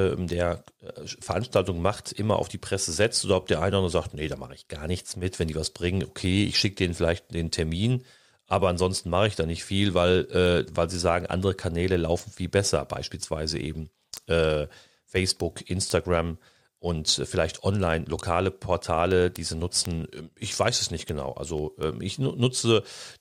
ähm, äh, der Veranstaltung macht, immer auf die Presse setzt oder ob der eine oder andere sagt, nee, da mache ich gar nichts mit, wenn die was bringen, okay, ich schicke denen vielleicht den Termin, aber ansonsten mache ich da nicht viel, weil, äh, weil sie sagen, andere Kanäle laufen viel besser, beispielsweise eben äh, Facebook, Instagram, und äh, vielleicht online lokale Portale diese nutzen. Ähm, ich weiß es nicht genau. Also ähm, ich nutze